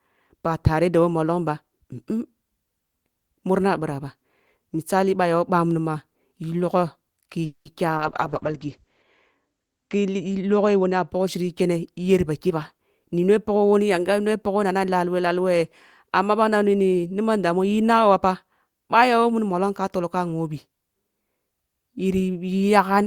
ba tare da woh mollon ba murna bira ba misali ъa aya woh ъmun ma yi logho ki kya ah ba balghi ki i loghe wuni a pagho shiri kene iyer ba keh ba ni logho pagni woni yanga ni no pagho nana laluwe laluwe ama ъah na wuni ni niman damuwo yi na bo ba pha ba aya woh mun mollong ka tolloh ka ngho bi yiri yagha